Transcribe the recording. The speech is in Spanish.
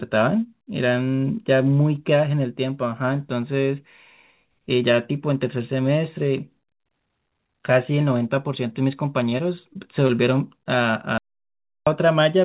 ofertaban eran ya muy quedadas en el tiempo, ajá, entonces eh, ya tipo en tercer semestre, casi el 90% de mis compañeros se volvieron a, otra malla,